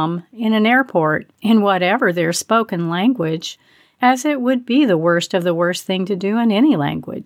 in an airport in whatever their spoken language, as it would be the worst of the worst thing to do in any language.